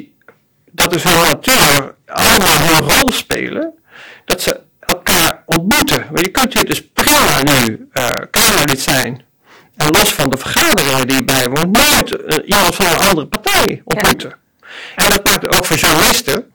dat is hun natuur, allemaal hun rol spelen, dat ze elkaar ontmoeten. Want je kunt hier dus prima nu eh, Kamerlid zijn en los van de vergaderingen die je bijwoont, nooit eh, iemand van een andere partij ontmoeten. En dat maakt ook voor journalisten,